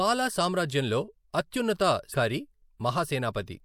పాలా సామ్రాజ్యంలో అత్యున్నత సైనికాధికారి మహాసేనాపతి.